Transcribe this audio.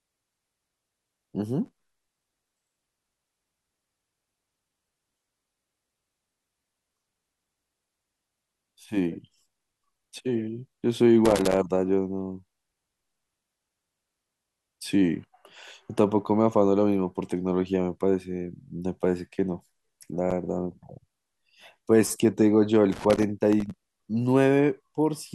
Ujú. Sí, sí, yo soy igual, la verdad, yo no. Sí, yo tampoco me afano lo mismo por tecnología, me parece, me parece que no, la verdad. no. Pues, ¿qué te digo yo? El cuarenta y nueve por